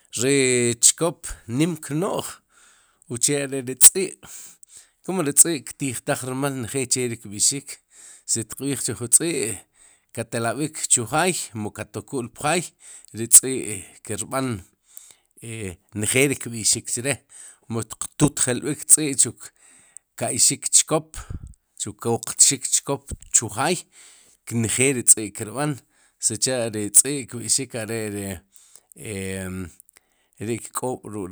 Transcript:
Ri chkop nim kno'j, uche are ri trz'i' kum ri tz'i' ktijtaj rmal njel che ri kb'ixik si tqb'ij chu jun tz'i' katela'b'ik chu jaay mu ka toku'l pjaay ri tz'i' kir b'an njel ri kb'ixik chre mu qtutjelb'ik tz'i' chu kka'yxik chkop chu koqtxik chkop chu jaay njel ri tz'i' ki rb'an si cha'ri tz'i' kb'ixik are ri ri kk'ob'ruk'ri